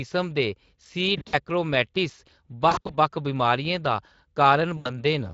किसम दे C. Trachomatis बक्ख-बक्ख बमारियें दा कारण बनदे न।